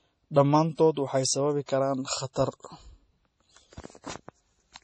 Dhammaantood waxay sababi karaan khatar."